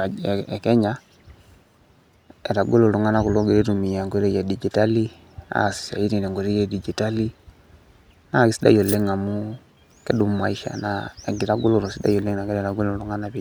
e Kenya, aitagol iltung'anak kulo ogira oitumia enkoitoi e dijitali aas isiaitin tenkoitoi e dijitali. Naake sidai oleng' amu kedumu maisha naa enkitagoloto sidai nagira aitagol iltung'anak